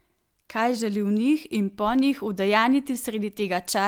Kaj želi v njih in po njih udejanjiti sredi tega